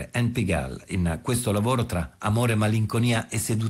Anne Pigalle in questo lavoro tra amore, malinconia e